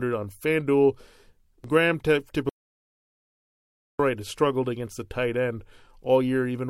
on FanDuel. Graham t- typically Detroit has struggled against the tight end all year, even